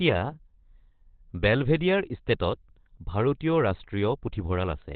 এতিয়া, বেলভেডিয়াৰ ইষ্টেটত ভাৰতীয় ৰাষ্ট্ৰীয় পুথিভঁৰাল আছে।